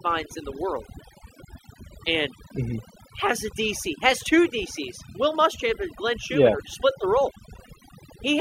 minds in the world, and mm-hmm. has a DC, has two DCs. Will Muschamp and Glenn Schumann yeah. split the role. He